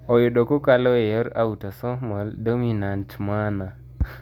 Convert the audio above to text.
Oyudo kokalo e yor autosomal dominant manner.